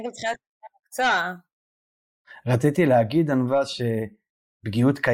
גם צריכים להיות מקצוע, רציתי להגיד, ענווה, שפגיעות